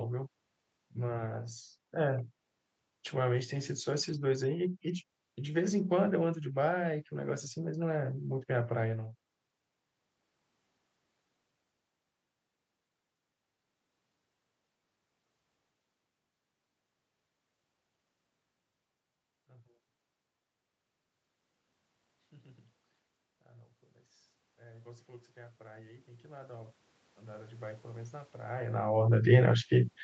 viu? Mas. É, Ultimamente tem sido só esses dois aí. E de, e de vez em quando eu ando de bike, um negócio assim, mas não é muito minha praia, não. Aham. Ah, não, pô, mas é, igual você falou que você tem a praia aí, tem que ir lá dar uma andada de bike, pelo menos na praia, na orla ali, né? Acho que